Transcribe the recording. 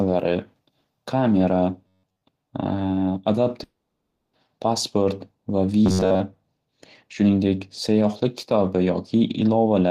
vositalari, kamera, adapterlar, pasport va viza shuningdek sayyohlik kitobi yoki ilovalar